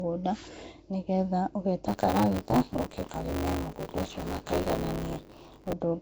mũgũnda nĩgetha ũgeta karagĩta goke karĩme mũgũnda ũcio na kaigananie, ũndũ